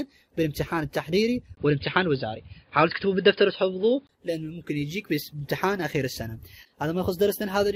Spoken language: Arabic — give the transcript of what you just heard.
بالامتحان التحريري والامتحان الوزاري حاولوا تكتبوا بالدفتر وتحفظوه لانه ممكن يجيك بامتحان اخير السنه هذا ما يخص درسنا هذا